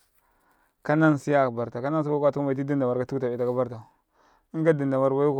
bartau kannan sibai kuwa mayi ɗinɗa mar katutabe tau kabartau in ka ɗinɗamar bai